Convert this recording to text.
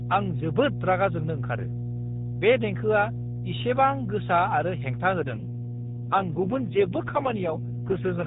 आं जोबोद रागा जोंनो ओंखारो, बे देंखोआ इसेबां गोसा आरो हेंथा होदों! आं गुबुन जेबो खामानियाव गोसो होनो